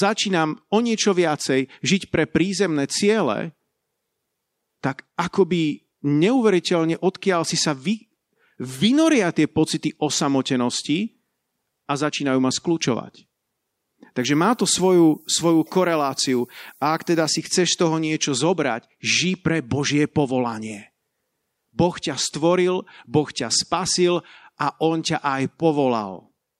začínam o niečo viacej žiť pre prízemné ciele, tak akoby neuveriteľne, odkiaľ si sa vy, vynoria tie pocity osamotenosti a začínajú ma skľúčovať. Takže má to svoju, svoju koreláciu. A ak teda si chceš toho niečo zobrať, ži pre Božie povolanie. Boh ťa stvoril, Boh ťa spasil a On ťa aj povolal.